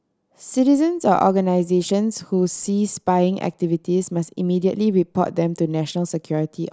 citizens or organisations who see spying activities must immediately report them to national security